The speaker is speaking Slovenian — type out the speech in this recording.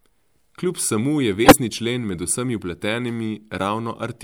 Kljub vsemu je vezni člen med vsemi vpletenimi ravno